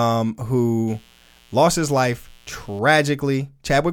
um, who lost his life tragically. Chadwick